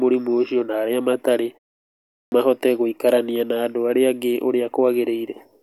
mũrimũ ũcio, na arĩa matarĩ mahote gũikarania na andũ arĩa angĩ ũrĩa kwagĩrĩire.